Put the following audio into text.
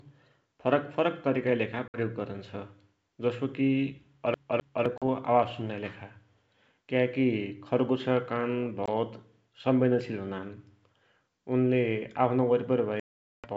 फरक फरक तरिकाकी लेखा प्रयोग गरुन्छ । जसोकी अर्खाको आवाज सुण्णाकि लेखा क्याकी खर्गोसका कान भौत संबेदनशील हुनान । उनले आफ्नो वोरिपरी भया